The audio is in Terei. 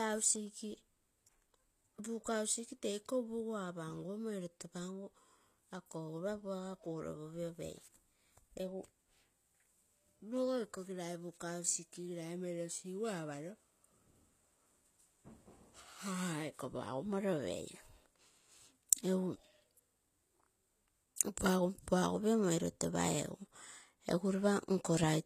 hausik buka apanguoi moi loto pangu ako egu puaga kuropipio pei, egu nego igikogilai buka hawik moi nogigu aparo, eiko puagumoro pei, egu puagupio moi roto pai eguu, eguropa nkonaito